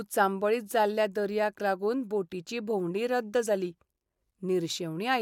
उचांबळीत जाल्ल्या दर्याक लागून बोटीची भोंवडी रद्द जाली. निरशेवणी